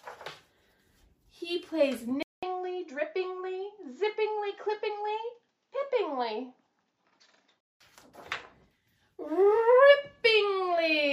He plays nippingly, drippingly, zippingly, clippingly, pippingly. Rippingly.